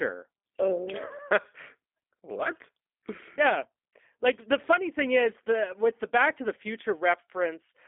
Oh. what? Yeah. Like the funny thing is the with the Back to the Future reference,